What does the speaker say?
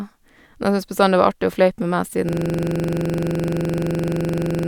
dem syns bestandig det var artig å fleipe med meg siden